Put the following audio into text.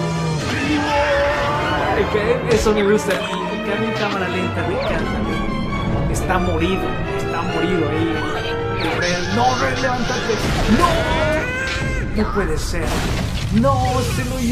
Eso me gusta. me cambio en cámara lenta me encanta. Está morido, está morido ahí. No, levántate. No. No puede ser. No, se lo